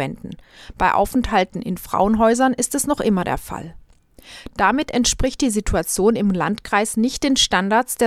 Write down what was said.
wenden. Bei Aufenthalten in Frauenhäusern ist es noch immer der Fall. Damit entspricht die Situation im Landkreis nicht den Standards der